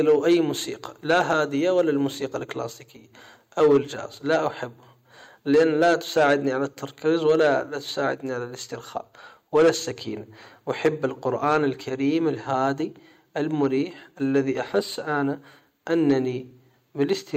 اي موسيقى لا هادية ولا الموسيقى الكلاسيكية او الجاز لا احبها لان لا تساعدني على التركيز ولا لا تساعدني على الاسترخاء ولا السكينة احب القرآن الكريم الهادي المريح الذي احس انا انني